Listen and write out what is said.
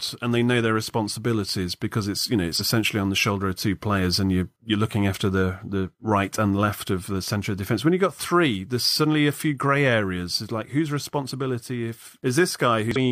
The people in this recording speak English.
and they know their responsibilities because it's you know it's essentially on the shoulder of two players and you're you're looking after the the right and left of the centre of defence. When you've got three, there's suddenly a few grey areas. It's like whose responsibility if is this guy who's between,